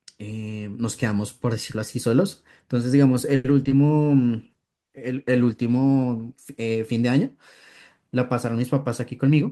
eh, nos quedamos, por decirlo así, solos. Entonces digamos, el último, mm, el, el último eh, fin de año la pasaron mis papás aquí conmigo.